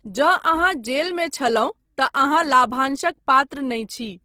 जँ अहाँ जेलमे छलहुँ तँ अहाँ लाभांशक पात्र नहि छी।